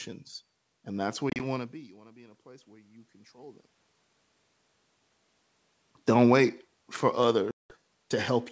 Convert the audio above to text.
And that's where you want to be. You want to be in a place where you control them. Don't wait for others to help